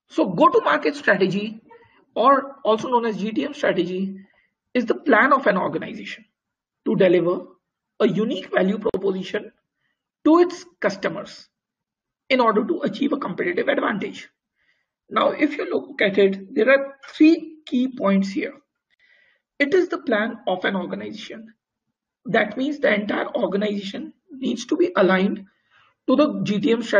So, go to market strategy, or also known as GTM strategy, is the plan of an organization to deliver a unique value proposition to its customers in order to achieve a competitive advantage. Now, if you look at it, there are three key points here. It is the plan of an organization. That means the entire organization needs to be aligned to the GTM